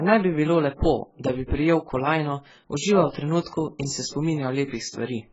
ne bi bilo lepo, da bi prijel kolajno, užival v trenutku in se spominjal lepih stvari?